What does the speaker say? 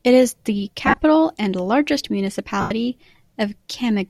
It is the capital and largest municipality of Camiguin.